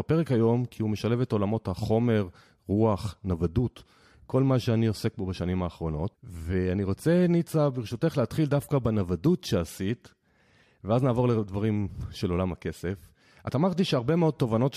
בפרק היום, כי הוא משלב את עולמות החומר, רוח, נוודות, כל מה שאני עוסק בו בשנים האחרונות. ואני רוצה, ניצה, ברשותך, להתחיל דווקא בנוודות שעשית, ואז נעבור לדברים של עולם הכסף. את אמרתי שהרבה מאוד תובנות